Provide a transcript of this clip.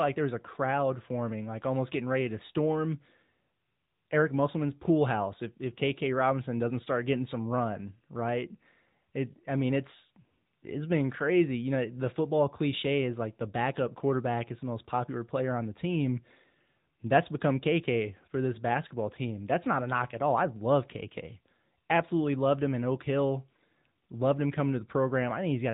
like there was a crowd forming like almost getting ready to storm Eric Musselman's pool house if, if KK Robinson doesn't start getting some run, right? It I mean it's it's been crazy. You know, the football cliche is like the backup quarterback is the most popular player on the team. That's become KK for this basketball team. That's not a knock at all. I love KK. Absolutely loved him in Oak Hill. Loved him coming to the program. I think he's got